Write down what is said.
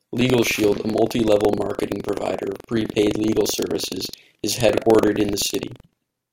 LegalShield, a multi-level marketing provider of pre-paid legal services, is headquartered in the city.